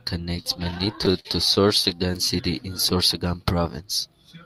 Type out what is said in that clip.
connects Manito to Sorsogon City in Sorsogon province.